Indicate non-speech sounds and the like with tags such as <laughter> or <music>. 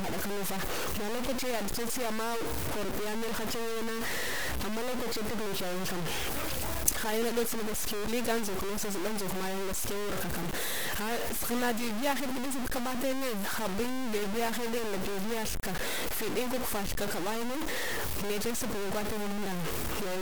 ushinhakudakanufa na lokachiya yad dsotseyams korbiya melha chanwung amma lokachiya taguluk yayun kam <noise> haiina dotsul gaskiiya bulega ndzuka sazuda ndzuks mayun gaskiys unwurka kam hang sahana bebiya ghidde saka bata yungye habungye bebiya ghidde nda bebiys thuka fidayun kwakufa thuka kabayungye nechesatu gwagwal ayun mandang